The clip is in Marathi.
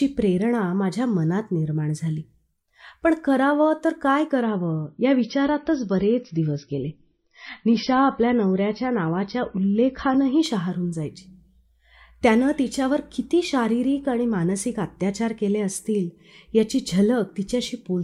प्रेरणा माझ्या मनात निर्माण झाली पण करावं तर काय करावं या विचारातच बरेच दिवस गेले निशा आपल्या नवऱ्याच्या नावाच्या उल्लेखानंही शहारून जायची त्यानं तिच्यावर किती शारीरिक आणि मानसिक अत्याचार केले असतील याची झलक तिच्याशी